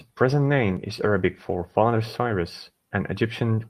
present name is Arabic for "Father Cyrus", an Egyptian